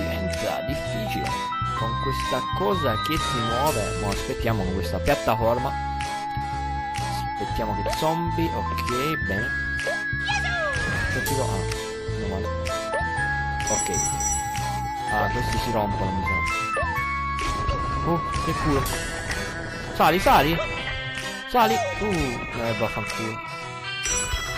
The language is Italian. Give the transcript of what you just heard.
diventa difficile Con questa cosa che si muove Ma aspettiamo con questa piattaforma Aspettiamo che zombie Ok, bene ah, Ah, questi si rompono, mi sa. Oh, che culo. Sali, sali. Sali. Uh, eh, vaffanculo.